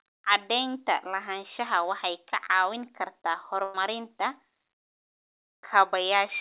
Cadaynta lahaanshaha waxay kaa caawin kartaa horumarinta kaabayaasha.